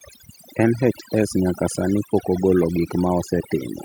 NHS nyaka sani pok ogolo gik ma osetimo.